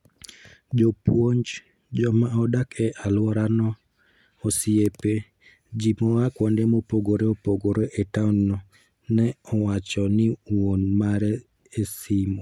Jopuonj, joma odak e alworano, osiepe, ji moa kuonde mopogore opogore e taondno", ne owacho ne wuon mare e simo.